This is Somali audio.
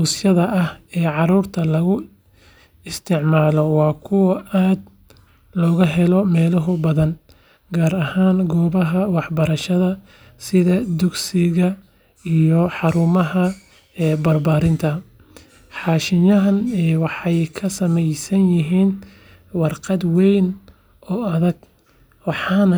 jaantusyada ah ee carruurta lagu isticmaalo waa kuwo aad looga helo meelo badan, gaar ahaan goobaha waxbarashada sida dugsiyada iyo xarumaha barbaarinta. Xaashiyadani waxay ka samaysan yihiin warqad weyn oo adag, waxaana